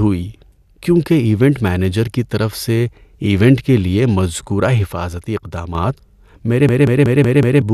ہوئی کیونکہ event manager کی طرف سے ایونٹ کے لیے مذکورہ حفاظتی اقدامات میرے بہبود